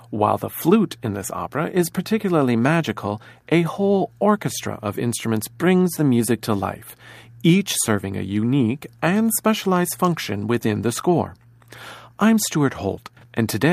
While the flute in this opera is particularly magical, a whole orchestra of instruments brings the music to life, each serving a unique and specialized function within the score. I'm Stuart Holt, and today